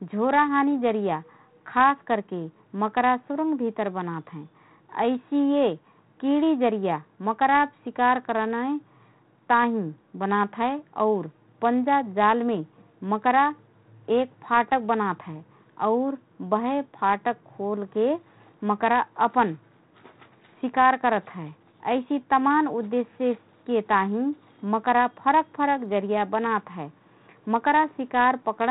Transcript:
। झोरा हानी जरिया खास करके मकरा सुरुङ भितर बनात हएँ । ऐसिए किडी जरिया मकरा शिकार करनए ताहिँ बनात हए । और पञ्जा जालमे मकरा एक फाटक बनात हए और बहे फाटक खोलके मकरा अपन शिकार करत हए । ऐसि तमान उद्देश्यके ताहिँ मकरा फरक फरक जरिया बनात हए । मकरा शिकार पकडन